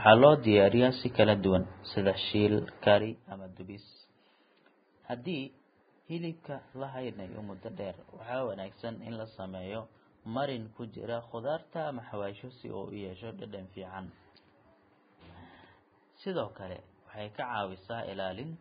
waxaa loo diyaariyaa si kala duwan, sida shiil, kari, ama dubis. Haddii hilibka la haynayo muddo dheer, waxaa wanaagsan in la sameeyo marin ku jira khudaarta ama xawaashyo si uu u yeesho dhadhan fiican, sidoo kale waxay ka caawisaa ilaalinta